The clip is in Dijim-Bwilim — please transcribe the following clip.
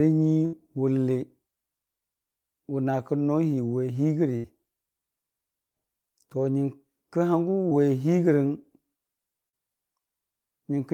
nyi wʊləlli wʊnakə nolii, wʊwe hiigəri. nyənkəng hangʊwʊwe hiigərəng nəngkə